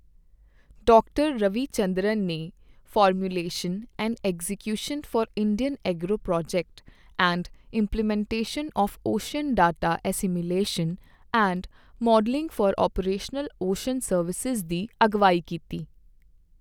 Doctor Ravi Chandran ਨੇ formulation and execution for Indian agro project and implementation of ocean data assimilation and modelling for operational ocean services ਦੀ ਅਗਵਾਈ ਕੀਤੀ।